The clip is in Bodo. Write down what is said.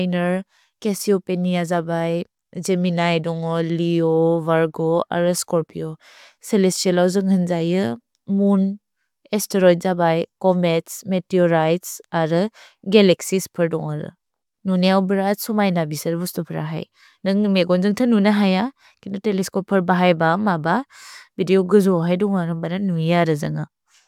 मिनोर्, छस्सिओपेइअ ज बए, गेमिनि दुन्गु, लेओ, विर्गो, अरे स्चोर्पिओ। छेलेस्तिअल् अव् जुन्ग् न्है ज, मून्, अस्तेरोइद् ज बए, छोमेत्स्, मेतेओरितेस् अरे गलक्सिएस् प्र दुन्गु। नुने अव् बेरात् सुमैन बिसर् वुस्तु प्र है। नन्ग् मेगोन् जुन्ग्थ नुने है य, किन तेलेस्कोपोर् बहै ब, मब, विदेओ गुजो है दुन्गु अनुबरन् नुइअ र जुन्ग।